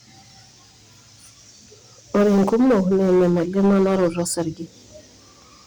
Ore inkumok na enyamali emanaroto osarge.